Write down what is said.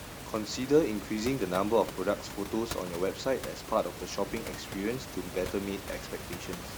consider increasing the number of product photos on your website as part of the shopping experience to better meet expectations